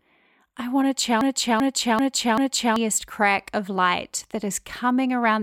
I want to challenge tiniest crack of light that is coming around